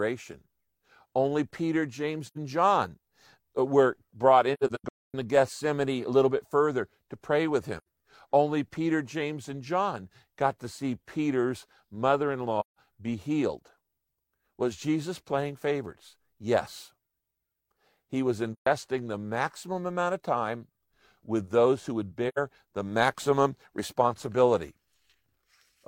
Only Peter, James, and John uh, were brought into the Garden of Gethsemane a little bit further to pray with him. Only Peter, James, and John got to see Peter's mother in law be healed. Was Jesus playing favorites? Yes. He was investing the maximum amount of time with those who would bear the maximum responsibility.